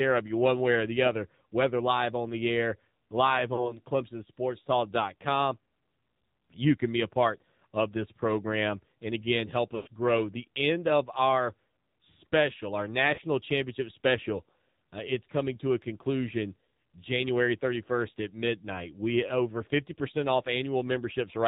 care of you one way or the other, whether live on the air, live ClemsonSportsTalk.com, you can be a part of this program and again help grow. The end of our special, our national championship special, uh, it's coming to a conclusion January 31st at midnight. We over 50% off annual memberships